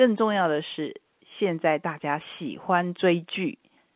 更重要的是，现在大家喜欢追剧。